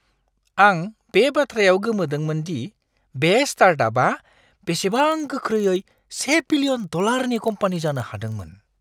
आं बे बाथ्रायाव गोमोदोंमोन दि बे स्टार्टआपआ बेसेबां गोख्रैयै से बिलियन-डलारनि कम्पानि जानो हादोंमोन!